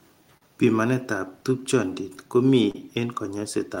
Pimanetab tupchondit ko mi eng' kanyoisetab